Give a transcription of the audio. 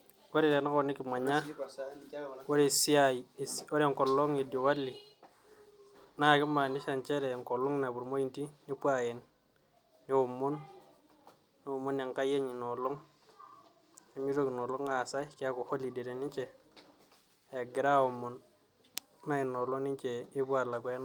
Ore tenakop nikimanya ore esiai ,ore enkolong e Diwali naa keimaanisha inchere enkolong napuo irmoindi nepuo aaen neomon neomon enkai enye inaolong nemeitoki inoolong aas ai keeku holiday teninche egira aomon naa ina olong epuo aalaku